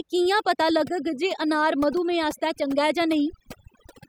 कि'यां पता लग्गग जे अनार मधुमेह आस्तै चंगा ऐ जां नेईं?